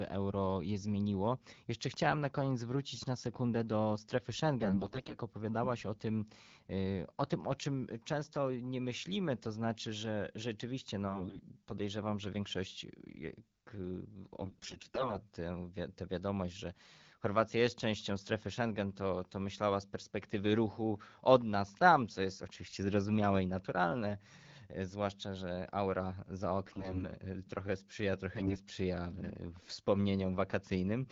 euro je zmieniło. Jeszcze chciałam na koniec wrócić na sekundę do strefy Schengen, bo tak jak opowiadałaś o tym, y, o tym, o czym często nie myślimy, to znaczy, że rzeczywiście no, podejrzewam, że większość y, Y, przeczytała tę, tę wiadomość, że Chorwacja jest częścią strefy Schengen, to, to myślała z perspektywy ruchu od nas tam, co jest oczywiście zrozumiałe i naturalne, e, zwłaszcza, że aura za oknem e, trochę sprzyja, trochę nie sprzyja e, wspomnieniom wakacyjnym,